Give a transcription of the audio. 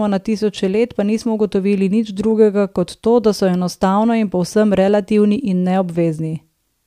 na tisoče let, pa nismo ugotovili nič drugega kot to, da so enostavno in povsem relativni in neobvezni.